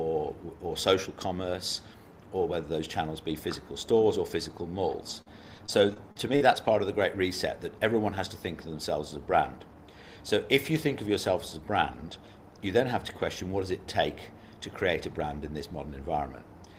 or, or social commerce, or whether those channels be physical stores or physical malls. So to me, that's part of the great reset that everyone has to think of themselves as a brand. So if you think of yourself as a brand, you then have to question what does it take to create a brand in this modern environment.